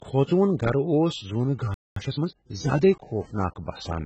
كھوژوُن گھرٕ اوس زوٗنہٕ گاشس منز زیادٕے خوفناک باسان